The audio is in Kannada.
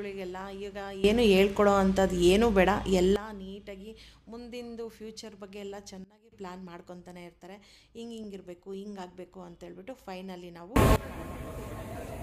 ಮಕ್ಳುಗಳಿಗೆಲ್ಲ ಈಗ ಏನು ಹೇಳ್ಕೊಡೋ ಅಂಥದ್ದು ಏನೂ ಬೇಡ ಎಲ್ಲ ನೀಟಾಗಿ ಮುಂದಿಂದು ಫ್ಯೂಚರ್ ಬಗ್ಗೆ ಎಲ್ಲ ಚೆನ್ನಾಗಿ ಪ್ಲ್ಯಾನ್ ಮಾಡ್ಕೊತಾನೆ ಇರ್ತಾರೆ ಹಿಂಗೆ ಹಿಂಗಿರಬೇಕು ಹಿಂಗಾಗಬೇಕು ಅಂತೇಳ್ಬಿಟ್ಟು ಫೈನಲಿ ನಾವು